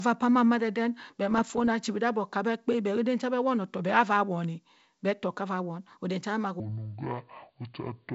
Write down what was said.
ava aman ma deden beh mafona che oboka ma kpewi beh eden cha beh ma awon ofok fah awon-eh. Beh